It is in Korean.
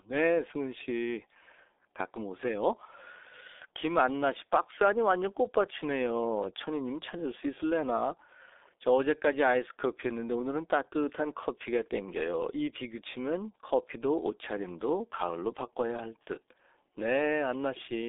네, 승은 씨. 가끔 오세요. 김안나 씨, 박스 안이 완전 꽃밭이네요. 천희님 찾을 수 있을래나? 저 어제까지 아이스커피 였는데 오늘은 따뜻한 커피가 땡겨요. 이 비그치면 커피도 옷차림도 가을로 바꿔야 할 듯. 네, 안나 씨.